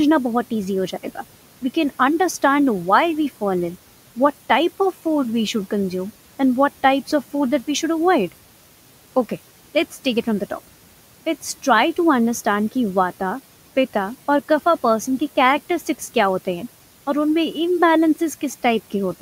बहुत ईजी हो जाएगा we can understand why we fall in what type of food we should consume and what types of food that we should avoid okay let's take it from the top let's try to understand कि वाता पिता और कफा person के characteristics क्या होते हैं और उनमें imbalances किस टाइप के होते